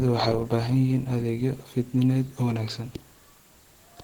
waxay u baahan yihiin adeegyo fidineed oo wanaagsan.